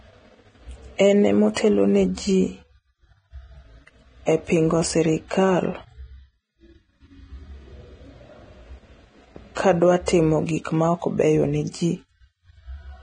En emotelo neji epingo sirkal kadwa timo gik maok beyo neji,